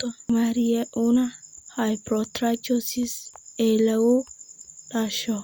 Marie Unna hypotrichosis ee lagu dhasho?